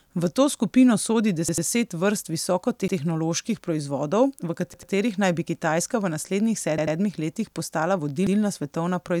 V to skupino sodi deset vrst visokotehnoloških proizvodov, v katerih naj bi Kitajska v naslednjih sedmih letih postala vodilna svetovna